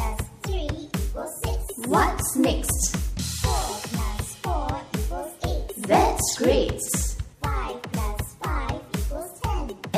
plus 3 equals 6. What's next?